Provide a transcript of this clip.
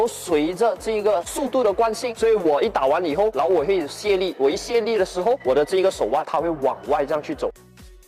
候随着这一个速度的惯性，所以我一打完以后，然后我会卸力。我一卸力的时候，我的这个手腕，它会往外这样去走。